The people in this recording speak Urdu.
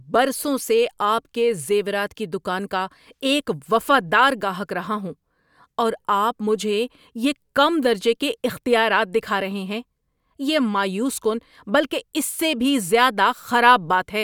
برسوں سے آپ کے زیورات کی دکان کا ایک وفادار گاہک رہا ہوں اور آپ مجھے یہ کم درجے کے اختیارات دکھا رہے ہیں؟ یہ مایوس کن بلکہ اس سے بھی زیادہ خراب بات ہے۔